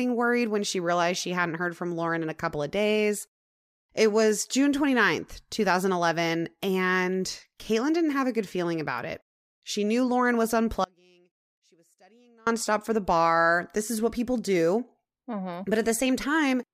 getting worried when she realized she hadn't heard from Lauren in a couple of days. It was June 29th, 2011, and Caitlin didn't have a good feeling about it. She knew Lauren was unplugging. nonstop for the bar. This is what people do. Mm-hmm. But at the same time,